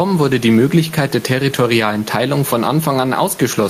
wurde die Möglichkeit der territorialen Teilung von Anfang an ausgeschlossen?